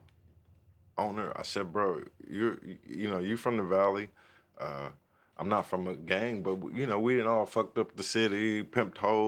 owner i said bro you're you know you from the valley uh, I'm not from a gang, but you know, we didn't all fucked up the city, pimped hoes,